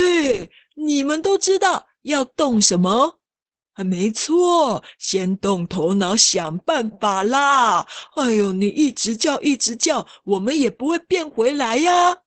对，你们都知道要动什么，没错，先动头脑想办法啦。哎呦，你一直叫一直叫，我们也不会变回来呀。